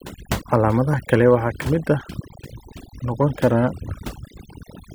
Calaamadaha kale waxaa ka mid noqon kara